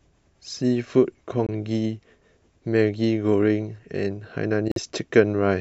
Seafood Congee Maggi Goreng and Hainanese Chicken Rice